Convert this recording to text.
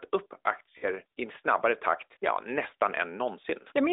upp aktier i en snabbare takt, ja nästan än någonsin. Jag minns